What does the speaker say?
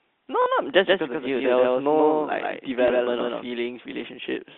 no not just because of you there was no like development or feelings relationships